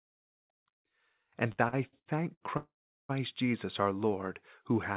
And I thank Christ Jesus our Lord, who hath